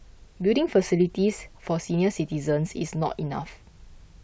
building facilities for senior citizens is not enough